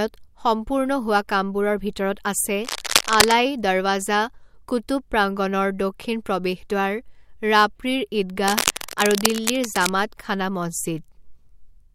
সম্পূৰ্ণ হোৱা কামবোৰৰ ভিতৰত আছে আলাই দৰৱাজা কুতুব প্ৰাংগণৰ দক্ষিণ প্ৰৱেশদ্বাৰ ৰাপৰিৰ ঈদগাহ আৰু দিল্লীৰ জামাত খানা মছজিদ।